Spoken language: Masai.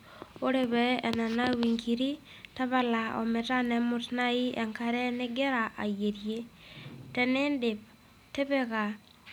ore pee enanau inkirri tapala ometaa nemut naii enkare nigira aayiere, teneiindip tipika